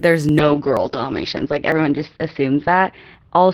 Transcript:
there's no girl Dalmatians. Like everyone just assumes that.